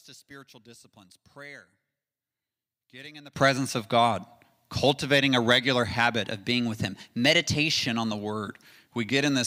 to spiritual disciplines prayer, getting in the presence of God, cultivating a regular habit of being with him, meditation on the word. We get in this